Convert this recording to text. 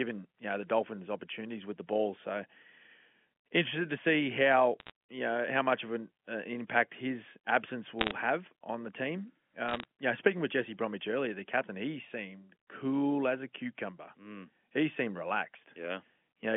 given you know the Dolphins opportunities with the ball. So interested to see how you know how much of an uh, impact his absence will have on the team. Um, you know, speaking with Jesse Bromwich earlier, the captain, he seemed cool as a cucumber. Mm. He seemed relaxed. Yeah, you know,